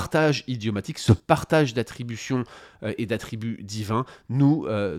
partage idiomatique, ce partage d'attributions euh, et d'attributs divins, nous euh,